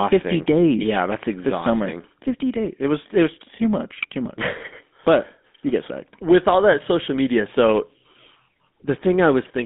50 days. Yeah, that's exhausting. summer. 50 days. It was it was too much, too much. but you get sacked. With all that social media, so the thing I was